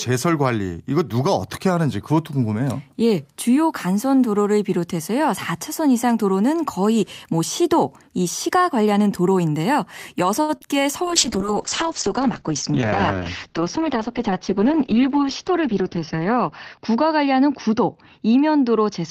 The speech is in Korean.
제설 관리 이거 누가 어떻게 하는지 그것도 궁금해요. 예, 주요 간선 도로를 비롯해서요. 4차선 이상 도로는 거의 뭐 시도, 이 시가 관리하는 도로인데요. 6개 서울시 도로 사업소가 맡고 있습니다. 있습니다. 예. 또 25개 자치구는 일부 시도를 비롯해서요. 구가 관리하는 구도, 이면도로 제설